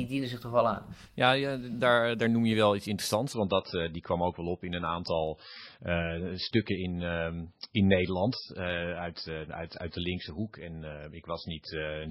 dienen zich toch wel aan. Ja, ja daar, daar noem je wel iets interessants, want dat, eh, die kwam ook wel op in een aantal eh, stukken in. Ehm, in Nederland, uit, uit, uit de linkse hoek. En ik was niet,